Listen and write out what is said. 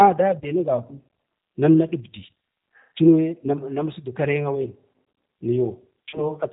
nada be akunan na nam na dibdi na nasadu karen awen, umchino